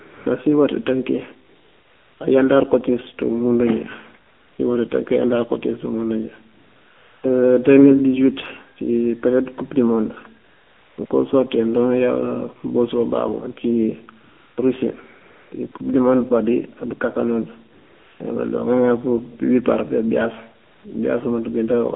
násiyën baţí tënkin ayandáan kootis ţí umúndu wí, násiyën baţí tënkin ayandáan kootis ţí umúndu wí, aádoomil diswiţ ţí peryoot kup dimond manká usorti adoon yá pëboos babáabu ucíwí rusí; bí kup dimond bá dí abakakanúnd me mandoon ŋal këŋal pëbípar pëyá bëyáas bëyáas bëmënţ binţa